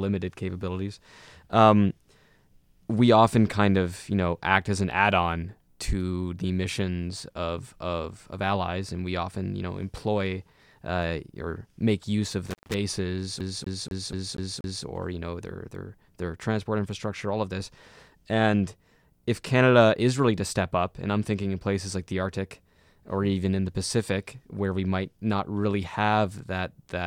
limited capabilities. Um, we often kind of you know act as an add-on to the missions of of, of allies, and we often you know employ uh, or make use of bases or you know their their their transport infrastructure, all of this, and if Canada is really to step up, and I'm thinking in places like the Arctic, or even in the Pacific, where we might not really have that that